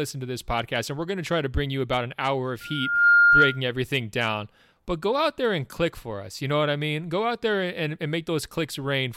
listen to this podcast, and we're going to try to bring you about an hour of heat breaking everything down, but go out there and click for us. You know what I mean? Go out there and, and make those clicks rain